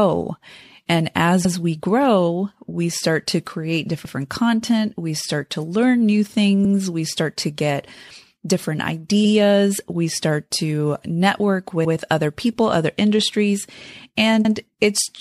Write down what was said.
And as we grow, we start to create different content. We start to learn new things. We start to get different ideas. We start to network with other people, other industries, and it's